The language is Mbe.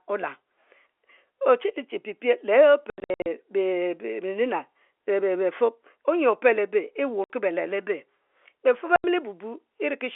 olam ochi li che pipie le ope ena befob, opelo beh, iwuriki beleb lebe, befob bemilibubu e'ri ki